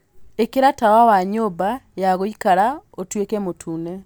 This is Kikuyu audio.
ĩkĩra tawa wa nyũmba ya gũikara ũtuĩke mũtune